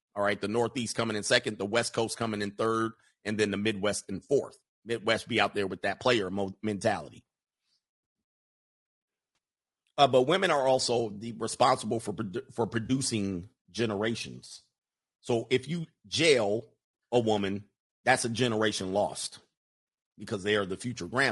All right. The Northeast coming in second, the West Coast coming in third, and then the Midwest in fourth. Midwest be out there with that player mo- mentality. Uh, but women are also the responsible for produ- for producing generations. So if you jail a woman, that's a generation lost because they are the future